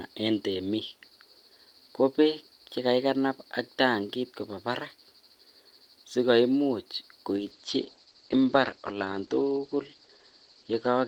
en temiik ko beek, chegagiganab ak tangiit koba baraak sigoimuch koityi imbaar olon tugul